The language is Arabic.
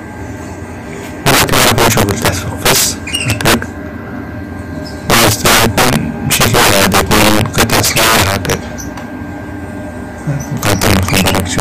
ولا كما راكم تشوفوا لتحت في القفص هكاك بلاصة يكون ماشي كيما العادة يكون قطع صغيرة هكاك نقدم لكم برك